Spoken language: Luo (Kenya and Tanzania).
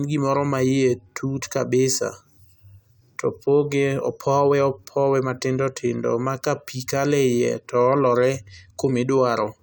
gimoro ma iye tut kabisa to opoge, opowe matindo tindo ma ka pii kale iye to olore kumi dwaro.